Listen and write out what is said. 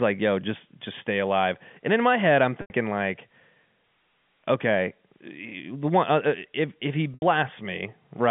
like, yo, just just stay alive. And in my head, I'm thinking like, okay, the one uh, uh, if if he blasts me